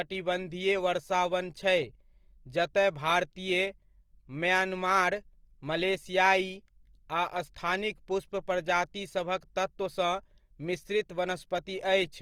उष्णकटिबन्धीय वर्षावन छै जतय भारतीय, म्यान्मार, मलेशियाइ आ स्थानिक पुष्प प्रजातिसभक तत्वसँ मिश्रित वनस्पति अछि।